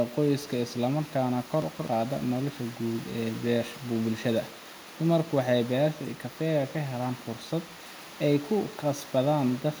qoyska isla markaana kor u qaada nolosha guud ee bulshada. dumarku waxay beerashada kafeega ka helaan fursad ay ku kasbadaan dakhli